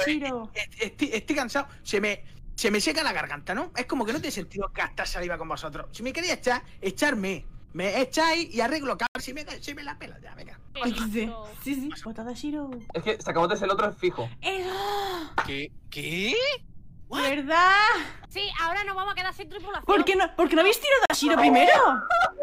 Shiro. Eh, eh, eh, estoy, cansado. Se me, se me seca la garganta, ¿no? Es como que no te he sentido gastar saliva con vosotros. Si me quería echar, echarme. Me echáis y arreglo cables. Si me, si me la pela, ya, venga. Sí, sí, sí. Botada Shiro. Es que hacer el otro es fijo. ¿Qué? ¿Qué? ¿Verdad? Sí, ahora nos vamos a quedar sin tripulación. ¿Por qué no, porque no habéis tirado Shiro primero?